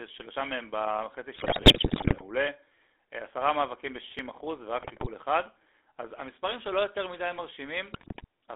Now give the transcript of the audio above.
ששלושה מהם בחצי של היריב, שזה מעולה. עשרה מאבקים ב-60% ורק תיקול אחד. אז המספרים שלו לא יותר מדי מרשימים,